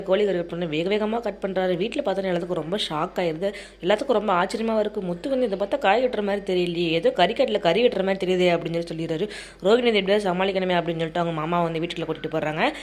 கோழி கறி கட் பண்ணி வேக வேகமாக கட் பண்ணுறாரு வீட்டில் பார்த்தோன்னா எல்லாத்துக்கும் ரொம்ப ஷாக் ஆயிடுது எல்லாத்துக்கும் ரொம்ப ஆச்சரியமாக இருக்குது முத்து வந்து இதை பார்த்தா காய் வெட்டுற மாதிரி தெரியலையே ஏதோ கறிக்கட்டில் கறி கட்டுற மாதிரி தெரியுது அப்படின்னு சொல்லி சொல்லிடுறாரு ரோகிணி எப்படியாவது சமாளிக்கணுமே அப்படின்னு சொல்லிட்டு அவங்க மாமா வந்து வீட்டில் கூட்டிட்டு போகிறாங்க